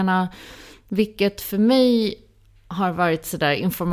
Vilket för mig har varit sådär information